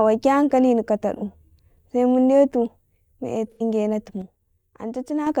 waike hankalini ka tadu se mu netu mu e tun genatun to cinaka